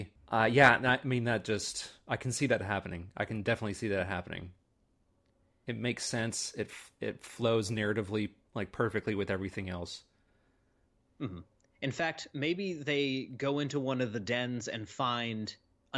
uh, yeah. I mean that just I can see that happening. I can definitely see that happening. It makes sense. It it flows narratively like perfectly with everything else. Mm-hmm. In fact, maybe they go into one of the dens and find